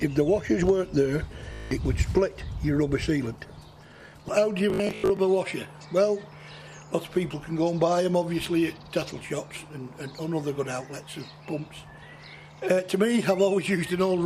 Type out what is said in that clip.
if the washers weren't there it would split your rubber sealant how do you make a rubber washer? Well, lots of people can go and buy them, obviously, at tattle shops and, and on other good outlets of pumps. Uh, to me, I've always used an old